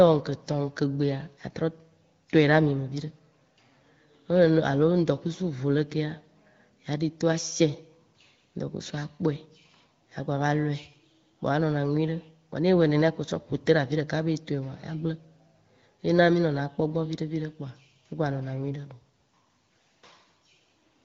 wɔ ŋkeke etɔ ŋkegbea, yea trɔ tɔe ɖe ami me. Ne mele nene o, alo ne dɔkusu ʋu lekea, yea ɖe to asiɛ, ŋdɔkusu akpɔe, yea gba va lɔɛ kpoa enɔnɛ nyuiɖe. Voa ne ewɔɛ nenea kpo tsɔ ƒote ɖe afi ɖeka be ye tɔe vɔa, agble. Ye na mì nɔna kpɔ egbɔ viɖe viɖe kpoa egba nɔna nyuiɖe.